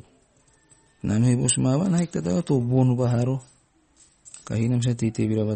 Nam be vos ma vaan, a hiki taba to von vahaa roho, kahi nam sa teitei vira bata